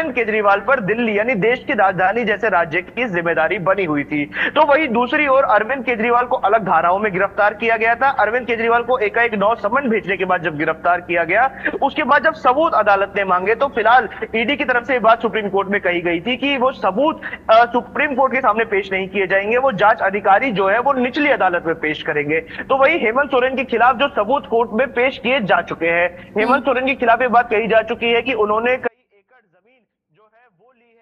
केजरीवाल पर दिल्ली यानी देश की राजधानी जैसे राज्य की जिम्मेदारी बनी हुई थी तो वही दूसरी ओर अरविंद केजरीवाल को अलग धाराओं में गिरफ्तार किया गया था अरविंद केजरीवाल को एकाएक नौ समन भेजने के बाद जब गिरफ्तार किया गया उसके बाद जब सबूत अदालत ने मांगे तो फिलहाल ईडी की तरफ से बात सुप्रीम कोर्ट में कही गई थी कि वो सबूत सुप्रीम कोर्ट के सामने पेश नहीं किए जाएंगे वो जांच अधिकारी जो है वो निचली अदालत में पेश करेंगे तो वही हेमंत सोरेन के खिलाफ जो सबूत कोर्ट में पेश किए जा चुके हैं हेमंत हम्म। सोरेन के खिलाफ ये बात कही जा चुकी है कि उन्होंने